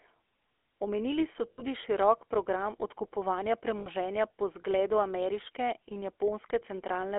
Omenili so tudi širok program odkupovanja premoženja po zgledu ameriške in japonske centralne